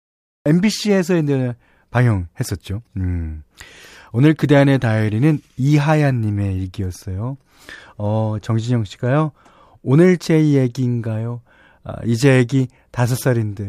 MBC에서 이제 방영했었죠. 음. 오늘 그대 안의 다이어리는 이하얀 님의 일기였어요. 어, 정진영 씨가요. 오늘 제 얘기인가요? 아, 이제 얘기 다섯 살인데